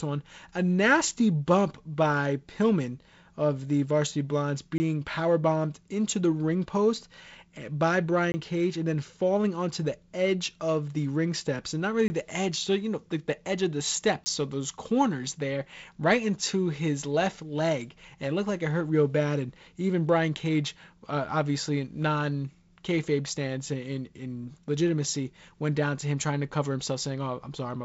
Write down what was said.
one. A nasty bump by Pillman of the Varsity Blondes being power bombed into the ring post by Brian Cage and then falling onto the edge of the ring steps and not really the edge, so you know, like the, the edge of the steps, so those corners there, right into his left leg. And it looked like it hurt real bad. And even Brian Cage, uh, obviously non kayfabe stance and in, in legitimacy went down to him trying to cover himself, saying, "Oh, I'm sorry, I'm